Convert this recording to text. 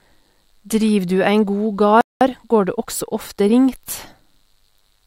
Driv du ein god gard, går det også ofte ringt.